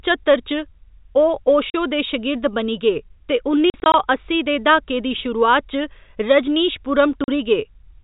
पचत्तर च, ओह्‌‌ ओशो दे शगिर्द बनी गे ते उन्नी सौ अस्सी दे द्हाके दी शुरुआत च, रजनीशपुरम टुरी गे।